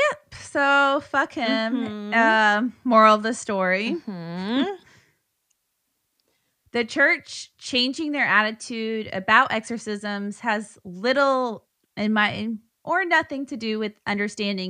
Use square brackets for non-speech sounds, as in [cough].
So fuck him. Mm-hmm. Um, moral of the story. Mm-hmm. [laughs] The church changing their attitude about exorcisms has little in my or nothing to do with understanding